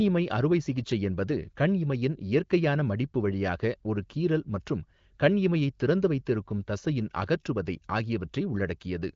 இமை அறுவை சிகிச்சை என்பது கண் இமையின் இயற்கையான மடிப்பு வழியாக ஒரு கீறல் மற்றும் கண் இமையைத் திறந்து வைத்திருக்கும் தசையின் அகற்றுவதை ஆகியவற்றை உள்ளடக்கியது.